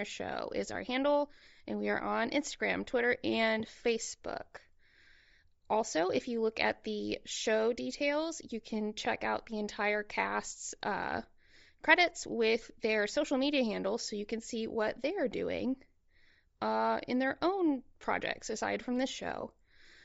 Show is our handle, and we are on Instagram, Twitter, and Facebook. Also, if you look at the show details, you can check out the entire cast's uh, credits with their social media handles so you can see what they are doing uh, in their own projects aside from this show.